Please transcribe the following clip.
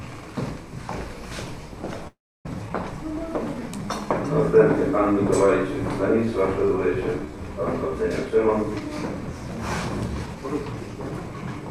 Następnie Pan Mikołajczyk Stanisław, prezentuje się Pan Kodzenia Szymon.